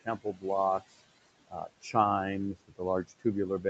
temple blocks, uh, chimes, the large tubular